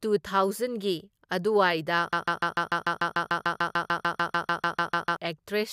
two ꯊꯧꯎꯖꯟꯒꯤ ꯑꯗꯨꯋꯥꯏꯗ ꯑꯦꯛꯇ꯭ꯔꯦꯁꯁꯤꯡꯒꯤ